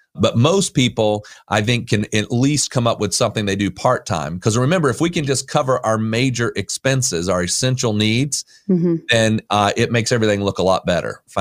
But most people, I think, can at least come up with something they do part time. Because remember, if we can just cover our major expenses, our essential needs, mm-hmm. then uh, it makes everything look a lot better